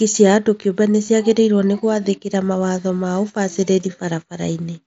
cia andũ kĩumbe nĩmagĩrĩirwo nĩ gwathĩkĩra mawatho ma ũbacĩrĩri barabara-inĩ